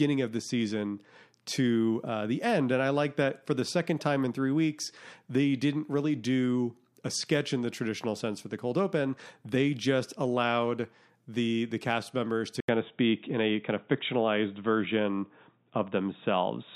beginning of the season to uh, the end. And I like that for the second time in three weeks, they didn't really do a sketch in the traditional sense for the cold open. They just allowed the the cast members to kind of speak in a kind of fictionalized version of themselves.